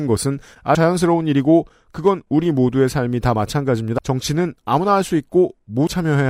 것은 아주 자연스러운 일이고 그건 우리 모두의 삶이 다 마찬가지입니다. 정치는 아무나 할 수 있고 모두가 참여해야